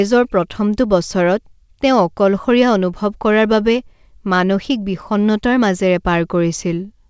কলেজৰ প্ৰথমটো বছৰত তেওঁ অকলশৰীয়া অনুভৱ কৰাৰ বাবে মানসিক বিষণ্ণতাৰ মাজেৰে পাৰ কৰিছিল।